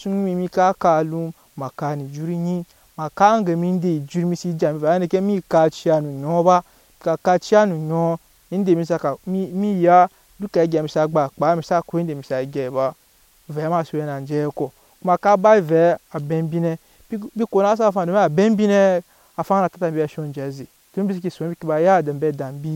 suŋ mi emi ka kap alum ma kap ne ejut mi enyi ma kap aŋge mi inda ejut mi se ja mi ba vɛ endeke mi kap ciya no oŋɔ ba mi ka kap ciya no ŋɔ mi ya duka egya mi sa gba ka mi xsa ko inda mi sa gyɛp ba avɛ ma sen we na njeɛ kɔ, ma ka ba ovɛ abembi nɛ embi konase afaŋ domin abe mbi nɛ afaŋ a waa tata mbi ansho aze tun mbi seke son mbi ba ya ambe ada mbimbi